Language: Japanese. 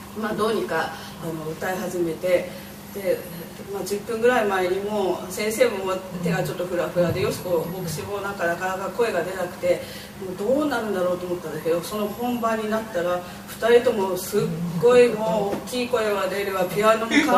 まあどうにか。あの歌い始めてで、まあ、10分ぐらい前にも先生も手がちょっとふらふらでよしこ牧師もなんかなかなか声が出なくてもうどうなるんだろうと思ったんだけどその本番になったら2人ともすっごいもう大きい声が出るわピアノも完